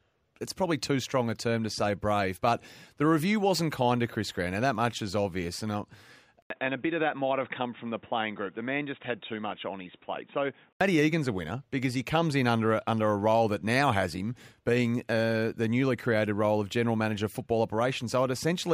it's probably too strong a term to say brave, but the review wasn't kind to Chris Grant. and that much is obvious, and I, uh, and a bit of that might have come from the playing group. The man just had too much on his plate. So Matty Egan's a winner because he comes in under a, under a role that now has him being uh, the newly created role of general manager of football operations. So it essentially